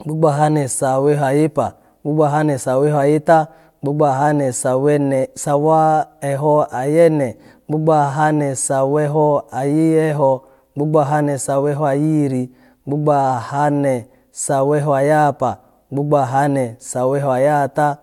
Gbogbo ahane saweho ayepa, gbogbo ahane saweho saweho ayeta, gbogbo ahane sawene-sawa-eho ayene, gbogbo ahane saweho ayi-eho, gbogbo ahane saweho ayihiri, gbogbo ahane saweho ayahapa, gbogbo ahane saweno ayahata,